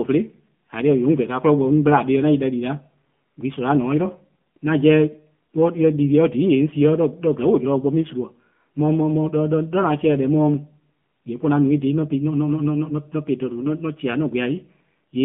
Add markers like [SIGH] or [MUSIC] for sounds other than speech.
:kofih :eh :korn dhih eh 'wee', :yee' on :gweh kmo bo-dih 'on gba 'de buh+-dih 'an yi deh di 'da, gwehn soma' :ne 'o 'yli, 'an 'jeh [HESITATION] :mor dii-deh+ :dhiei' :yee' 'on si 'o 'weh :glaa'e zorn bo 'on 'ye-ih suma-dih, [HESITATION] 'de :dha 'an chean'-dih-a deh 'on 'ye 'de mu, :yee' ka 'an no [HESITATION] 'an po-ih :dha :due', [HESITATION] :mu 'on za-ih 'yli 'on :gweh 'i, [HESITATION]